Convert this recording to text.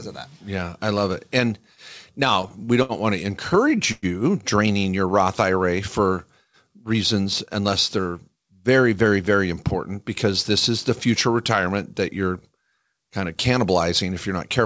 of that. Yeah, I love it. And now we don't want to encourage you draining your Roth IRA for reasons unless they're very, very, very important because this is the future retirement that you're kind of cannibalizing if you're not